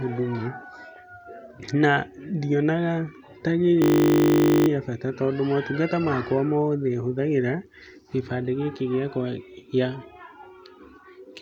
huduma na ndionaga ta gĩ gĩa bata tondũ motungata makwa mothe hũthagĩra gĩbandĩ gĩkĩ gĩakwa gĩa,